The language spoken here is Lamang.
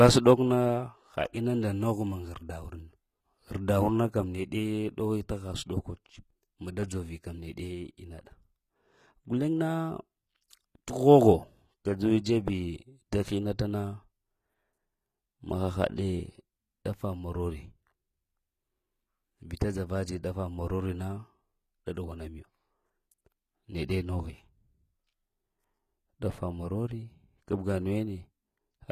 səɗok na havinu nda nogh mu ghrda wurnu, ghrda wurna kəm neɗe ɗowi taha səɗoko, mada jovi kəm neɗe inaɗa guleŋ na t hoho kajuwe jebe da hinatana, ma hahaɗe ɗafa marori, vita javaji data marori na, da ɗughwana miyo, neɗe noghi. Ɗafa marori, tabga nuwene na